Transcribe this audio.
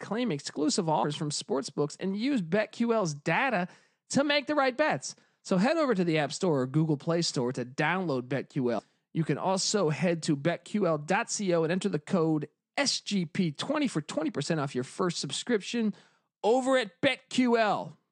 claim exclusive offers from sportsbooks and use BetQL's data to make the right bets. So head over to the App Store or Google Play Store to download BetQL. You can also head to betql.co and enter the code SGP20 for 20% off your first subscription over at BetQL.